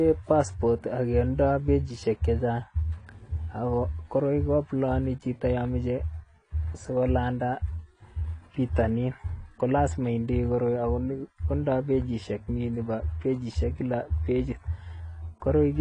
passport ak kealdoi pechisiek chechang ako koroi ko aplaani chito yon meche sikolanda bitonin, ko lazima indoi koroi ako tindoi pechisiek. Mi nebo pechisiek kila pechit, koroi